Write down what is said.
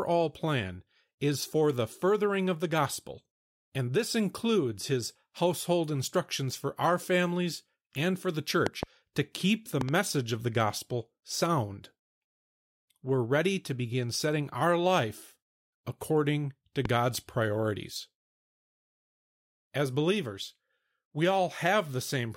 plan is for the furthering of the gospel, and this includes his household instructions for our families and for the church to keep the message of the gospel sound. We're ready to begin setting our life according to God's priorities. As believers, we all have the same